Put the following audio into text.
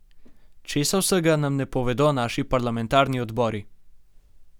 Česa vsega nam ne povedo naši parlamentarni odbori!